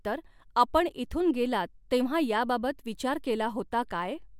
आपण इथून गेलात तेव्हा याबाबत विचार केला होता काय़.